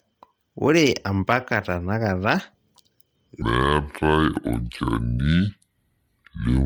ore ampaka tanakata, meetae olchani le